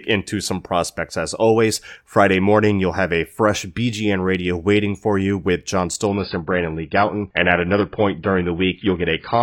into some prospects as always. Friday morning, you'll have a fresh BGN radio waiting for you with John Stolnis and Brandon Lee Gowton. And at another point during the week, you'll get a